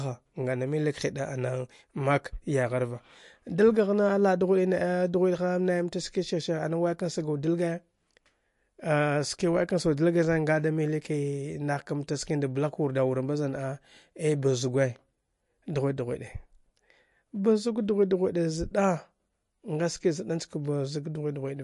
ha nga na milik hiɗa anam mak yagharva vaigagh na la’a dghwide na’a dghwiɗ naimta ski skit-shih ana wai kan sagaude daige ski wai kan sagaud daige zan nga da milikee nah kamta skinada blagh kawar dau wura zanna abaz gwee dghwiɗ-ɗghwiɗe bazug dghwiɗ- dghwiɗ